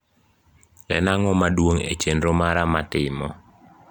en ang`o maduong e chenro mara matimo